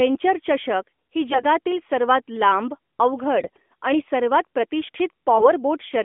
venture चषक ही जगातील सर्वांत लांब, अवघड आणि सर्वांत प्रतिष्ठित पॉवरबोट